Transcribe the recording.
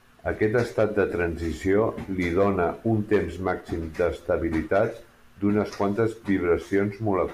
Aquest estat de transició li dóna un temps màxim d'estabilitat d'unes quantes vibracions